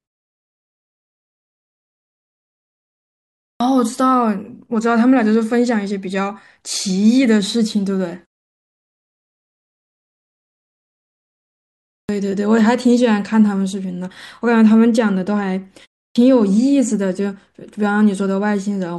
哦，我知道，我知道，他们俩就是分享一些比较奇异的事情，对不对？对对对，我还挺喜欢看他们视频的，我感觉他们讲的都还挺有意思的，就就比方你说的外星人，